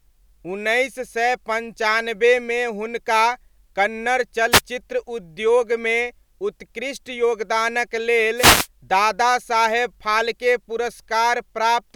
उन्नैस सय पञ्चानबेमे हुनका कन्नड़ चलचित्र उद्योगमे उत्कृष्ट योगदानक लेल दादासाहेब फाल्के पुरस्कार प्राप्त